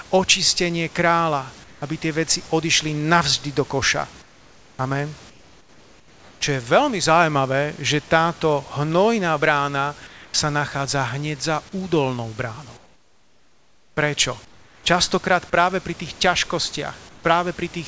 očistenie kráľa, aby tie veci odišli navždy do koša. Amen. Čo je veľmi zaujímavé, že táto hnojná brána sa nachádza hneď za údolnou bránou. Prečo? Častokrát práve pri tých ťažkostiach, práve pri tých